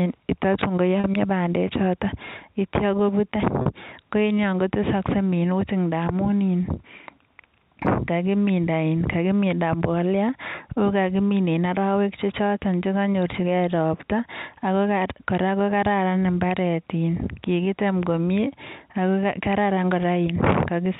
tatun koyamio pandechotok yeityo kobut anyun. koenyon kotesoskei minutik amum kakimind mbolea ako kakikang'chi en arowek chechotok che kanyorchikei robta. Neityo kokararan imbaret, kikitem komie ako karran kora koka